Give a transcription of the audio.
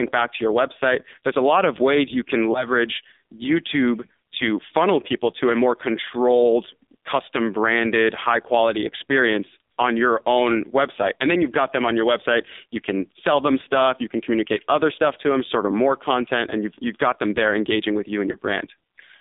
link back to your website. There's a lot of ways you can leverage YouTube to funnel people to a more controlled custom branded, high quality experience on your own website. And then you've got them on your website. You can sell them stuff, you can communicate other stuff to them, serve them more content, and you've, you've got them there engaging with you and your brand.